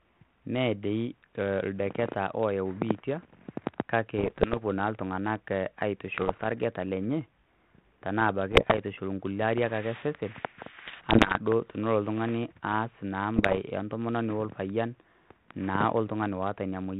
mee dei oldeketa ooyau biitia kake tenepo naa ltungana aitushul sargeta lenyee anaa abaki aitushukul mkule ariak ake esesen anaado tenelo ltungani aas naa imbaye entomononi olpayen naa oltungani oota ina moyian,